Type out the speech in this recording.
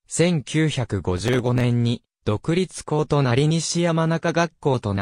1955年に独立校となり西山中学校とな